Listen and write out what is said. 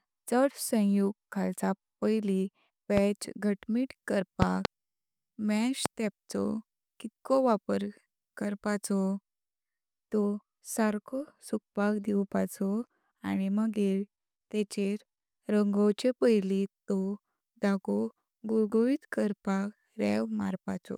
चड संयुग घाल्चा पायली पॅच घात्मित करपाक मेष तेपाचो किडको वापर्चो, तो सर्को सुकपाक दिवपाचो आनी मगे तेचर रंगवचे पायली तो जागो गुळगुळीत करपाक रेव मारपाचो।